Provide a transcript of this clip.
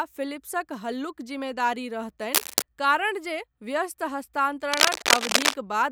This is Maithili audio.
फिलिप्सक हल्लुक जिम्मेदारी रहतनि कारण जे व्यस्त हस्तान्तरणक अवधिक बाद